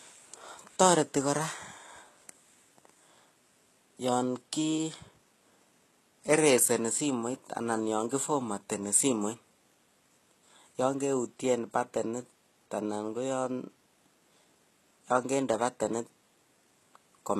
toreti koraa yon kii ereseni simoit anan Yan kiformatenin simoit Yan keutien patenit anan koyon kende patenit